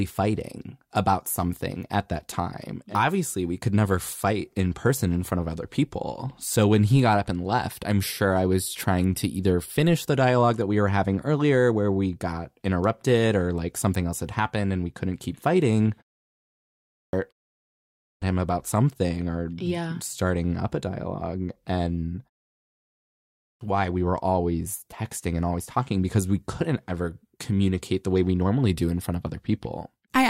fighting about something at that time. Obviously, we could never fight in person in front of other people. So when he got up and left, I'm sure I was trying to either finish the dialogue that we were having earlier where we got interrupted or like something else had happened and we couldn't keep fighting him about something or yeah. starting up a dialogue. And why we were always texting and always talking because we couldn't ever communicate the way we normally do in front of other people. I